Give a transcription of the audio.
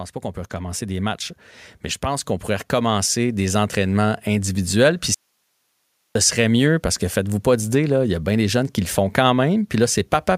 pense pas qu'on peut recommencer des matchs, mais je pense qu'on pourrait recommencer des entraînements individuels. Puis, Ce serait mieux parce que faites-vous pas d'idée là. Il y a bien des jeunes qui le font quand même. Puis là, c'est papa